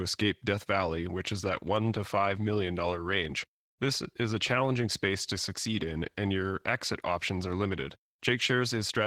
escape Death Valley, which is that 1 to 5 million dollar range. This is a challenging space to succeed in and your exit options are limited. Jake shares his